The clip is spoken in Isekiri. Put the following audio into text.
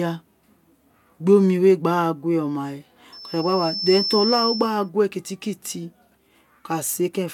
gbé m wé gba gue ọma wé then ti o tá a ro gba gue k sé kẹrẹnfo